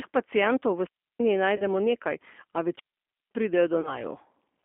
pacientov v Sloveniji najdemo nekaj, a pridejo do naju.